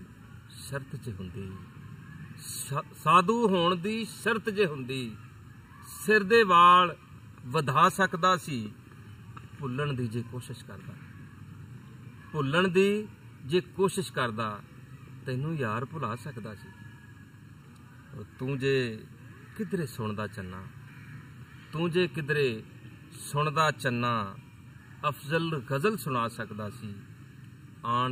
ਸ਼ਰਤ 'ਚ ਹੁੰਦੀ ਸਾਧੂ ਹੋਣ ਦੀ ਸ਼ਰਤ 'ਚ ਹੁੰਦੀ ਸਿਰ ਦੇ ਵਾਲ ਵਧਾ ਸਕਦਾ ਸੀ ਭੁੱਲਣ ਦੀ ਜੇ ਕੋਸ਼ਿਸ਼ ਕਰਦਾ ਭੁੱਲਣ ਦੀ ਜੇ ਕੋਸ਼ਿਸ਼ ਕਰਦਾ ਤੈਨੂੰ ਯਾਰ ਭੁਲਾ ਸਕਦਾ ਸੀ ਤੂੰ ਜੇ ਕਿਧਰੇ ਸੁਣਦਾ ਚੰਨਾ ਤੂੰ ਜੇ ਕਿਧਰੇ ਸੁਣਦਾ ਚੰਨਾ ਅਫਜ਼ਲ ਗ਼ਜ਼ਲ ਸੁਣਾ ਸਕਦਾ ਸੀ ਆਣ